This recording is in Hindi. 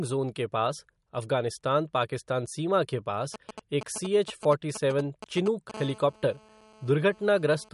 ज़ोन के पास अफ़गानिस्तान पाकिस्तान सीमा के पास एक CH forty seven Chinook helicopter दुर्घटनाग्रस्त